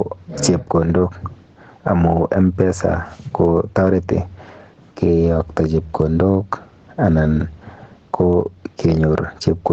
chepkondok amu mpesa kotoreti keyokto chepkondok anan ko kenyor chepkondok